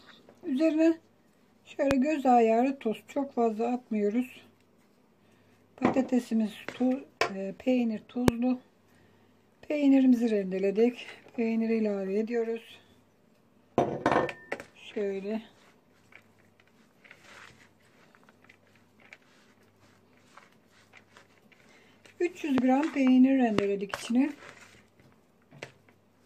Üzerine şöyle göz ayarı toz. Çok fazla atmıyoruz. Patatesimiz tu, e, peynir tuzlu. Peynirimizi rendeledik. Peyniri ilave ediyoruz. Şöyle. ...300 gram peynir rendeledik içine.